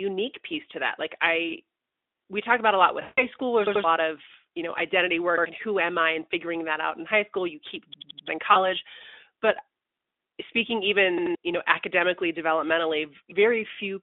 unique piece to that. Like I we talk about a lot with school there's a lot of you know identity work and who am i and figuring that out in high school you keep doing that in college but speaking even you know academically developmentally very few